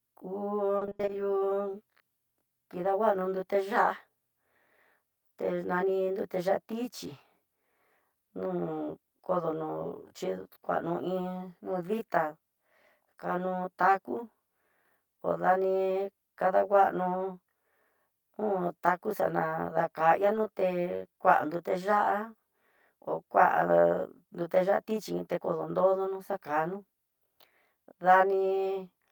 Kundeyu kidanguano nrute ya'á, te nani nrute ya'á tichi nu kodono xhi kuano iin, ditá kano taco o dani kadanguano ho taco xakaña nduté he kuan yuté ya'á hó ngua nrute ya'á tichí tekondo nrodono xakano, dani